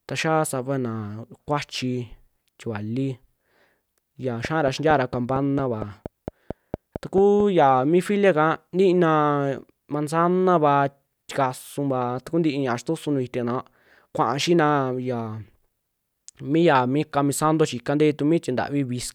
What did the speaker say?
ta xia savana kuachi, tie kuali ya xiara xintiara campanava, ta kuu ya mi filiaka kiina manzanava, tikasuva, ta kuu ntii ña'a xintoso nuju itaka kuaa xina ya, mia mi kamisanto chi ika ntee tu mi tie ntavi viska